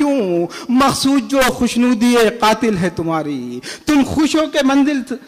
क्यों मखसूद जो खुशनुदी कातिल है तुम्हारी तुम खुशों के मंजिल